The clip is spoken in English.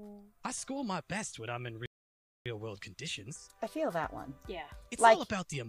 Hmm. I score my best when I'm in real world conditions. I feel that one. Yeah. It's like... all about the